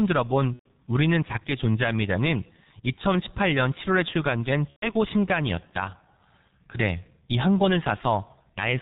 들어본 우리는 작게 존재합니다는 2018년 7월에 출간된 최고 신간이었다. 그래, 이 한 권을 사서 나의